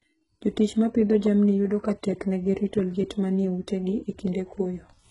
Jotich ma pidho jamni yudo ka teknegi rito liet manie utegi e kinde koyo.